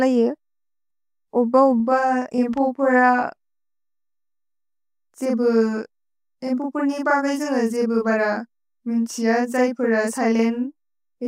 ल ये। ओब ओब एम्पो प्रा जेबे, एम्पो प्रए नि बगय् जेन्ग जेबे बर मुन्त्सिअ जै प्रा सिलेन्त् ए